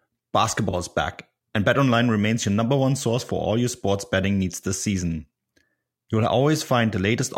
Basketball is back, and Bet Online remains your number one source for all your sports betting needs this season. You will always find the latest